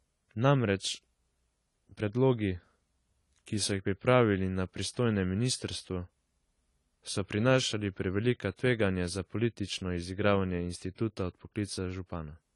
Namreč, predlogi, ki so jih pripravili na pristojnem ministrstvu, so prinašali prevelika tveganja za politično izigravanje instituta odpoklica župana.